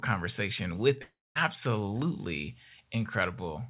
conversation with absolutely incredible